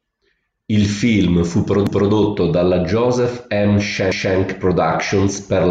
Il film fu prodotto dalla Joseph M. Schenck Productions per la Feature